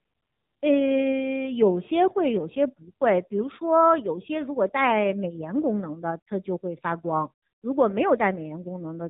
呃，有些会，有些不会。比如说，有些如果带美颜功能的，它就会发光；如果没有带美颜功能的，